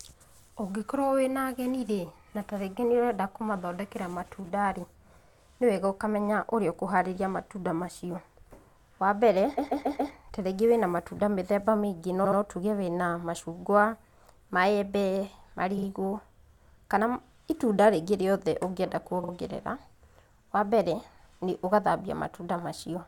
Ũngĩkorwo wĩna ageni rĩ, na tarĩngĩ nĩũrenda kũmathondekera matunda rĩ, nĩwega ũkamenya ũrĩa ũkũharĩria matunda macio. Wambere, tarĩngĩ wĩna matunda mĩthemba mĩingĩ, notuge wĩna macungwa, maembe, marigũ, kana itunda rĩngĩ o rĩothe ũngĩenda kuongerera, wambere nĩ ũgathambia matunda macio.